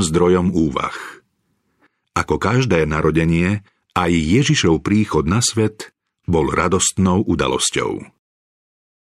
zdrojom úvah. Ako každé narodenie, aj Ježišov príchod na svet bol radostnou udalosťou.